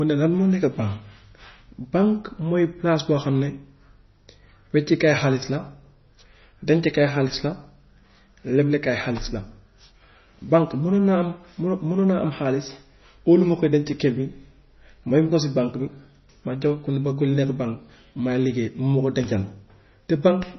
ne lan moo nekka banque, banque mooy palaas boo xam ne weccekaay xaalis la, dencekaay xaalis la, leblekaay xaalis la. Banque munoon naa am munoo munoon naa am xaalis óoluwma koo denc ci kër bi ma yóbbu ko si banque bi ma jox ko ku lu ne si banque may liggéey mun ma ko dencal. Te banque